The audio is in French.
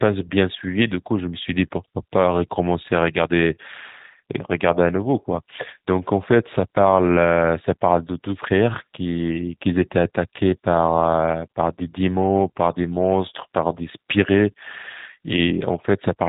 pas bien suivi. Du coup, je me suis dit pourquoi pas recommencer à regarder et regarder à nouveau, quoi. Donc en fait, ça parle euh, ça parle de deux frères qui qui étaient attaqués par euh, par des démons, par des monstres, par des spirits et en fait, ça parle